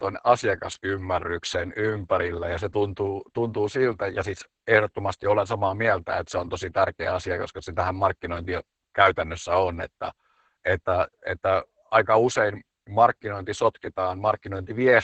tuon asiakasymmärryksen ympärillä ja se tuntuu, tuntuu siltä ja siis ehdottomasti olen samaa mieltä, että se on tosi tärkeä asia, koska se tähän markkinointi käytännössä on, että, että, että aika usein markkinointi sotketaan markkinointiviestintään